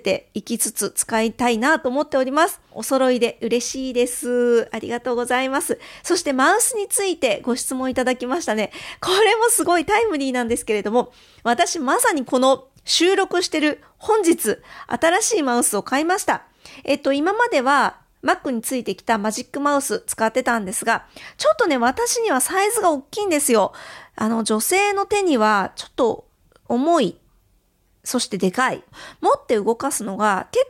ていきつつ使いたいなと思っております。お揃いで嬉しいです。ありがとうございます。そしてマウスについてご質問いただきましたね。これもすごいタイムリーなんですけれども、私まさにこの収録してる本日、新しいマウスを買いました。えっと、今までは Mac についてきたマジックマウス使ってたんですが、ちょっとね、私にはサイズが大きいんですよ。あの、女性の手にはちょっと重い。そしてでかい。持って動かすのが結